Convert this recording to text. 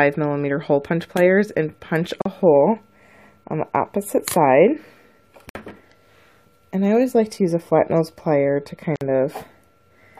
millimeter hole punch pliers and punch a hole on the opposite side. And I always like to use a flat nose plier to kind of